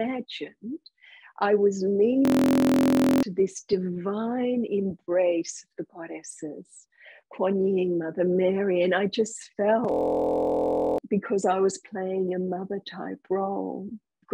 imagined I was leaning this divine embrace of the goddesses, Kuan Yin, Mother Mary. And I just felt because I was playing a mother type role,